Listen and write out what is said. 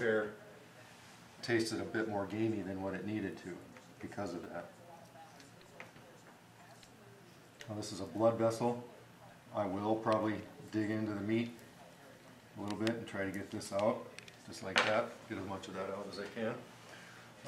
bear tasted a bit more gamey than what it needed to because of that. Now this is a blood vessel. I will probably dig into the meat a little bit and try to get this out, just like that. Get as much of that out as I can.